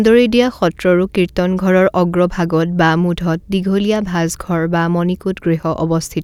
সুন্দৰীদিয়া সত্ৰৰো কীৰ্তনঘৰৰ অগ্ৰভাগত বা মূধত দীঘলীয়া ভাঁজঘৰ বা মণিকূট গৃহ অৱস্থিত।